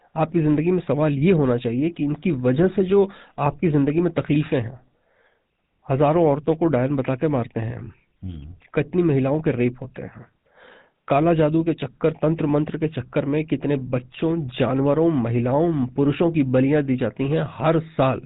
आपकी ज़िंदगी में सवाल ये होना चाहिए कि इनकी वजह से जो आपकी ज़िंदगी में तकलीफ़ें हैं हज़ारों औरतों को डायन बता के मारते हैं हम्म। कितनी महिलाओं के रेप होते हैं काला जादू के चक्कर तंत्र मंत्र के चक्कर में कितने बच्चों जानवरों महिलाओं पुरुषों की बलियां दी जाती हैं हर साल